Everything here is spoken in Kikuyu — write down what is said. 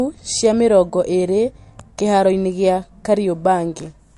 cia mĩ rongo ĩ rĩ kĩ haroinĩ gĩ a Kariombangi.